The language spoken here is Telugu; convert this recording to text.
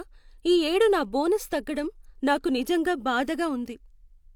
ఈ ఏడు నా బోనస్ తగ్గడం నాకు నిజంగా బాధగా ఉంది.